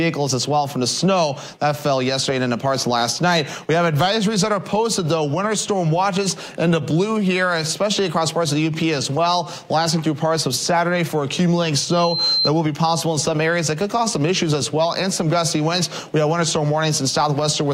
vehicles as well from the snow that fell yesterday and into parts last night. We have advisories that are posted though. Winter storm watches in the blue here, especially across parts of the UP as well, lasting through parts of Saturday for accumulating snow that will be possible in some areas that could cause some issues as well and some gusty winds. We have winter storm warnings in southwestern